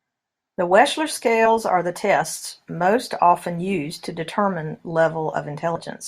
The Wechsler Scales are the tests most often used to determine level of intelligence.